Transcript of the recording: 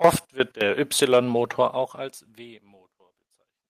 Oft wird der Y-Motor auch als W-Motor bezeichnet.